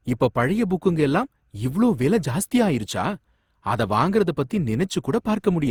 இப்ப பழைய புக்குங்க எல்லாம் இவ்ளோ வில ஜாஸ்தியா ஆயிருச்சா! அத வாங்கறத பத்தி நினைச்சு கூட பார்க்க முடியல.